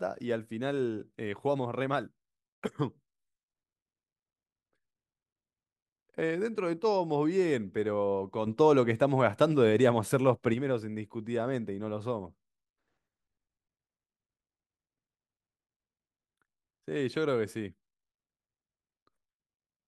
y al final eh, jugamos re mal. Eh, dentro de todo vamos bien, pero con todo lo que estamos gastando deberíamos ser los primeros indiscutidamente y no lo somos. Sí, yo creo que sí.